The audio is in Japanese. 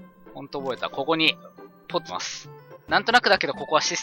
ほんと覚えた。ここに、ポツます。なんとなくだけど、ここはシス